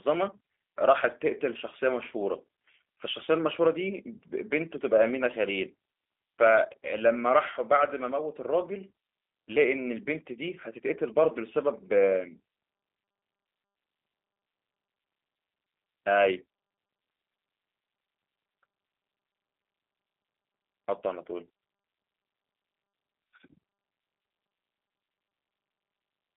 منظمة راحت تقتل شخصية مشهورة فالشخصية المشهورة دي ب- بنته تبقى أمينة خليل فلما راح بعد ما موت الراجل لقى إن البنت دي هتتقتل برضه لسبب آه، أي حط على طول